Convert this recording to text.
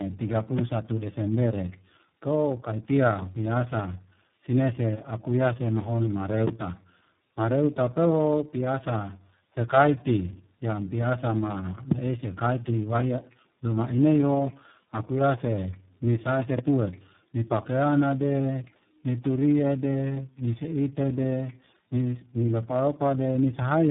tiga pulu satu desembere ko kaitia piasa sinese akuyase mahono mareuta, mareu tapeho piasa hekaiti yang piasa ma neesi kaiti waya luma eneiho akuyase ni sai sepue ni pakiyanade, ni turiade, ni siitede, ni leparupa de nisayang